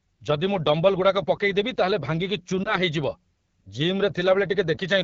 ଯଦି ମୁଁ ଡମ୍ବଲ୍‌ଗୁଡ଼ା ପକେଇଦେବି ତା'ହେଲେ ଭାଙ୍ଗିକି ଚୂନା ହେଇଯିବ, ଜିମ୍‌ରେ ଥିଲାବେଳେ ଟିକେ ଦେଖି ଚାହିଁ